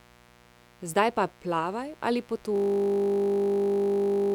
Zdaj pa plavaj ali potoni,